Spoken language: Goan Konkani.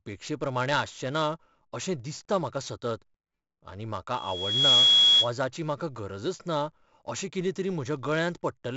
अपेक्षेप्रमाणें आसचेंना अशें दिसता म्हाका सतत, आनी म्हाका आवडना वा जाची म्हाका गरजच ना अशें कितें तरी म्हज्या गळ्यांत पडटलें